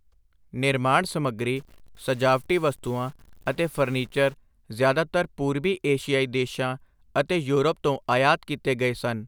ਨਿਰਮਾਣ ਸਮੱਗਰੀ, ਸਜਾਵਟੀ ਵਸਤਾਂ ਅਤੇ ਫਰਨੀਚਰ ਜ਼ਿਆਦਾਤਰ ਪੂਰਬੀ ਏਸ਼ੀਆਈ ਦੇਸ਼ਾਂ ਅਤੇ ਯੂਰਪ ਤੋਂ ਆਯਾਤ ਕੀਤੇ ਗਏ ਸਨ।